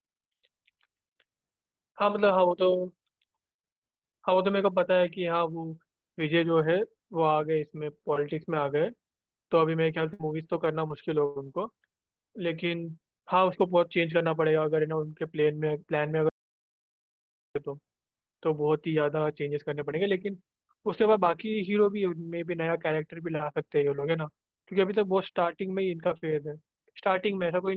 हाँ मतलब हाँ वो तो हाँ वो तो मेरे को पता है कि हाँ वो विजय जो है वो आ गए इसमें पॉलिटिक्स में आ गए तो अभी मेरे ख्याल से मूवीज तो करना मुश्किल होगा उनको लेकिन हाँ उसको बहुत चेंज करना पड़ेगा अगर है ना उनके प्लेन में प्लान में अगर तो तो बहुत ही ज़्यादा चेंजेस करने पड़ेंगे लेकिन उसके बाद बाकी हीरो भी में भी नया कैरेक्टर भी ला सकते हैं ये लोग है ना क्योंकि अभी तक बहुत स्टार्टिंग में ही इनका फेज है स्टार्टिंग में ऐसा कोई